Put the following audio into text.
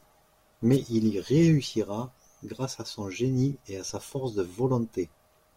Mais il y réussira, grâce à son génie et à sa force de volonté.